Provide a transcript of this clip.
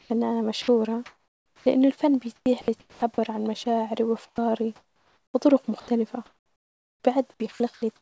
فنانة مشهورة لأنه الفن بيتيح لي التعبر عن مشاعري وأفكاري بطرق مختلفة ،وبعد بيخلقلي